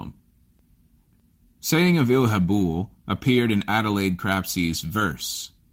Saying of Il-Haboul appeared in Adelaide Crapsey's verse.